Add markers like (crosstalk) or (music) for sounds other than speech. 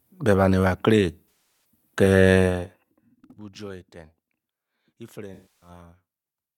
be’ banet bakere (hesitation) bujo eten ketere